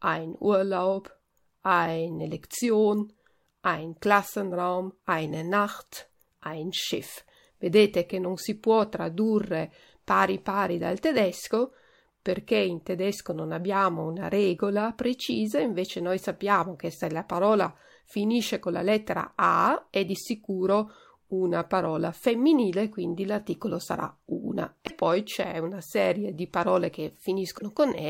ein Urlaub, eine Lektion, ein klassenraum, eine Nacht, ein Schiff. Vedete che non si può tradurre pari pari dal tedesco perché in tedesco non abbiamo una regola precisa, invece noi sappiamo che se la parola finisce con la lettera A è di sicuro un una parola femminile, quindi l'articolo sarà una. E poi c'è una serie di parole che finiscono con e